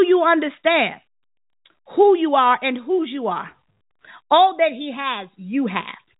you understand who you are and whose you are? All that He has, you have.